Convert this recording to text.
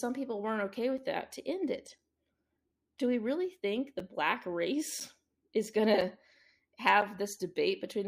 some people weren't okay with that to end it. Do we really think the black race is going to have this debate between